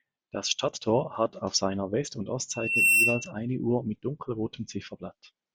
Das Stadttor hat auf seiner West- und Ostseite jeweils eine Uhr mit dunkelrotem Zifferblatt.